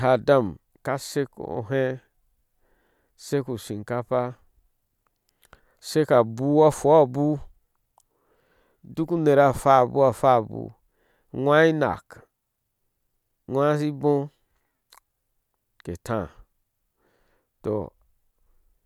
Ihadam ka shek ohee ashek ushinkafa shek abu a hwua abu duk une a hwaa abu a huwaa abu a ŋwai inak a ŋwasi ibooh ke tah. toh